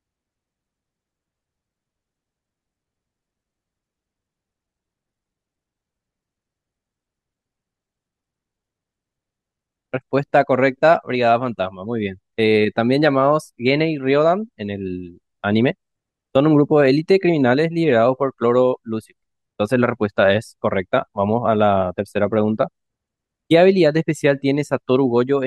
Respuesta correcta, Brigada Fantasma. Muy bien. Eh, también llamados Genei Ryodan en el anime Son un grupo de élite de criminales liderados por Cloro Lucio. Entonces la respuesta es correcta. Vamos a la tercera pregunta. ¿Qué habilidad especial tiene Satoru Gojo